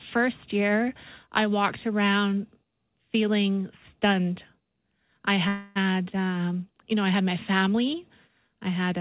first year, I walked around feeling stunned. I had, um, you know, I had my family I had